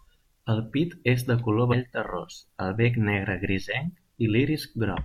El pit és de color terrós, el bec negre grisenc i l'iris